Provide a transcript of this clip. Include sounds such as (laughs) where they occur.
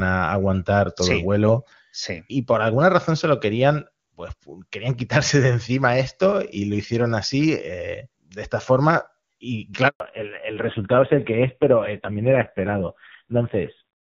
a aguantar todo el vuelo. Y por alguna razón se lo querían, pues querían (laughs) quitarse de encima esto y lo hicieron así, eh, de esta forma y claro, el, resultado es el que es, pero eh, también era esperado. Entonces,